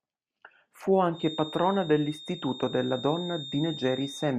Fu anche patrona dell'Istituto della donna di Negeri